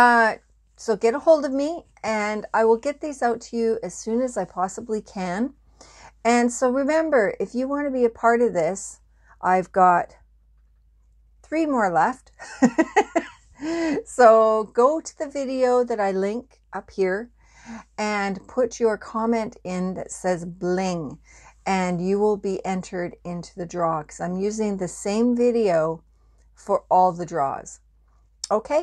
Uh, so get a hold of me and I will get these out to you as soon as I possibly can. And so remember, if you want to be a part of this, I've got three more left. so go to the video that I link up here and put your comment in that says bling and you will be entered into the draw because I'm using the same video for all the draws. Okay,